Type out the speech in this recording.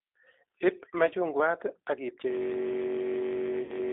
Iip machungwat akipchei